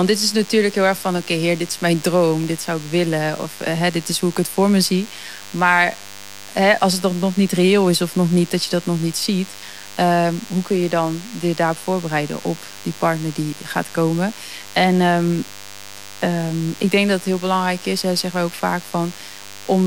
want dit is natuurlijk heel erg van: oké, heer, dit is mijn droom, dit zou ik willen, of eh, hè, dit is hoe ik het voor me zie. Maar hè, als het dan nog niet reëel is of nog niet dat je dat nog niet ziet, ehm, hoe kun je dan je daarop voorbereiden op die partner die gaat komen? En ehm, ik denk dat het heel belangrijk is, hè, zeggen wij ook vaak van om